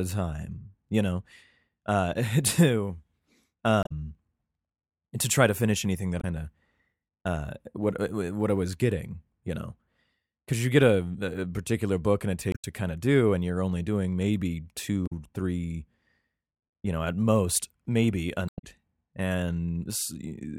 time, you know, uh, to um, to try to finish anything that kind of uh, what uh, what I was getting, you know, because you get a, a, particular book and it takes to kind of do, and you're only doing maybe two, three, you know, at most maybe a and